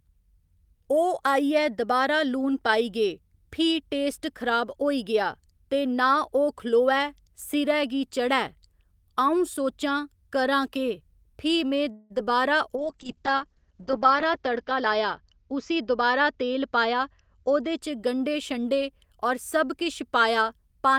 ओह् आइयै दबारा लून पाई गे फ्ही टेस्ट खराब होई गेआ ते ना ओह् खलोऐ सिरा गी चढ़ै अ'ऊं सोचां करां केह् फ्ही में दोबारा ओह् कित्ता दोबारा तड़का लाया उसी दोबारा तेल पाया ओह्‌दे च गंढे छंडे और सब किश पाया